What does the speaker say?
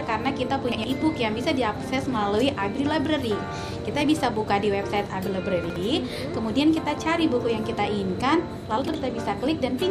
karena kita punya e-book yang bisa diakses melalui Agri Library. Kita bisa buka di website Agri Library, kemudian kita cari buku yang kita inginkan, lalu kita bisa klik dan